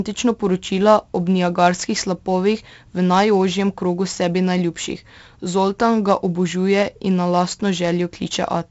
romantično poročila ob Niagarskih slapovih v najožjem krogu sebi najljubših, Zoltan ga obožuje in na lastno željo kliče